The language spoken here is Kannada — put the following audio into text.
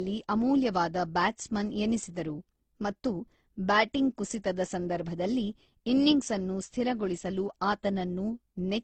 ಅಮೂಲ್ಯವಾದ ಬ್ಯಾಟ್ಸ್‌ಮನ್ ಎನಿಸಿದರು, ಮತ್ತು ಬ್ಯಾಟಿಂಗ್ ಕುಸಿತದ ಸಂದರ್ಭದಲ್ಲಿ ಇನ್ನಿಂಗ್ಸ್ಅನ್ನು ಸ್ಥಿರಗೊಳಿಸಲು ಆತನನ್ನು